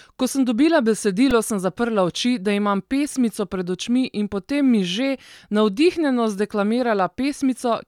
Ko sem dobila besedo, sem zaprla oči, da imam pesmico pred očmi in potem miže, navdihnjeno zdeklamirala pesmico,